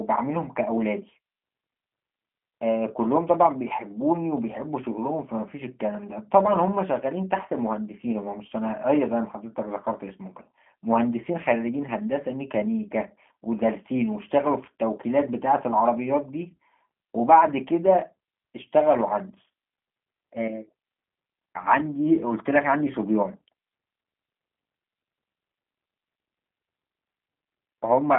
وبعملهم كأولادي آه، كلهم طبعا بيحبوني وبيحبوا شغلهم فما فيش الكلام ده طبعا هم شغالين تحت مهندسين هم مش صنايعية زي ما حضرتك ذكرت اسمه كده مهندسين خريجين هندسة ميكانيكا ودارسين واشتغلوا في التوكيلات بتاعة العربيات دي وبعد كده اشتغلوا عندي آه، عندي قلت لك عندي صبيان هم